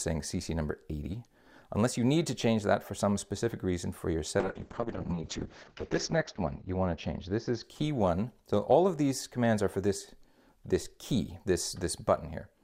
saying CC number 80. Unless you need to change that for some specific reason for your setup, you probably don't need to. But this next one you want to change. This is key one. So all of these commands are for this, this key, this, this button here.